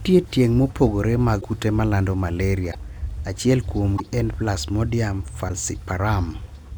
tieng' mopogore mag kute malando malaria achiel kuomgi en plasmodium falciparum